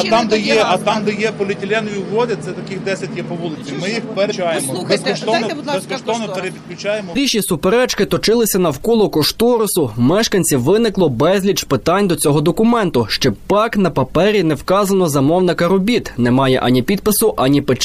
А там, де є, а там, де є поліетиленові води, це таких 10 є по вулиці. Ну, Ми їх перепідключаємо. Послухайте, безкоштовно, дайте, будь ласка, безкоштовно перепідключаємо. Найгостріші суперечки точилися навколо кошторису. Мешканців виникло безліч питань до цього документу. Ще пак на папері не вказано замовника робіт. Немає ані підпису, ані